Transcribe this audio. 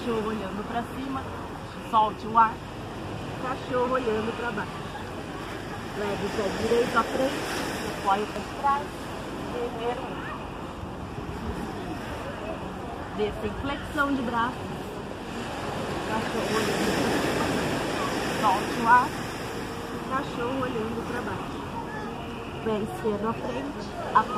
cachorro olhando para cima, solte o ar, cachorro olhando para baixo. Leve o pé direito à frente, apoie o pé de trás, primeiro ar. em flexão de braços, cachorro olhando para cima, solte o ar, cachorro olhando para baixo pé esquerdo à frente, apoie